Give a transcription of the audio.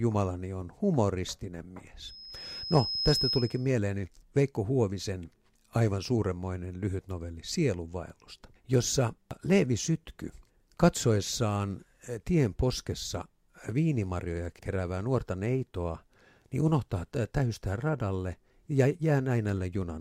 Jumalani on humoristinen mies. No, tästä tulikin mieleeni Veikko Huovisen aivan suuremmoinen lyhyt novelli Sielunvaellusta, jossa Leevi Sytky katsoessaan eh, tien poskessa viinimarjoja keräävää nuorta neitoa, niin unohtaa eh, täystää radalle – ja jää alle junan